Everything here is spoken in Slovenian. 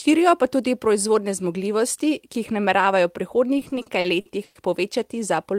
Širijo pa tudi proizvodne zmogljivosti, ki jih nameravajo v prihodnjih nekaj letih povečati za